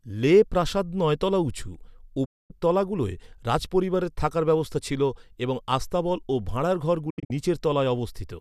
লে প্রাসাদ নয় তলা উঁচু; তলাগুলোয় রাজপরিবারের থাকার ব্যবস্থা ছিল, এবং আস্তাবল ও ভাঁড়ারঘরগুলি নীচের তলায় অবস্থিত।